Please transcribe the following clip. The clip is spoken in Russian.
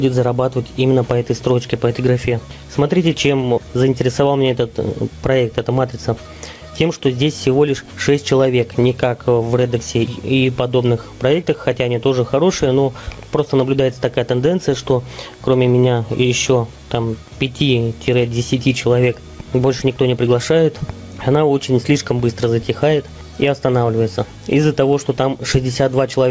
зарабатывать именно по этой строчке, по этой графе. Смотрите, чем заинтересовал меня этот э, проект, эта матрица тем, что здесь всего лишь 6 человек, не как в Redux и подобных проектах, хотя они тоже хорошие, но просто наблюдается такая тенденция, что кроме меня еще там 5-10 человек больше никто не приглашает, она очень слишком быстро затихает и останавливается. Из-за того, что там 62 человека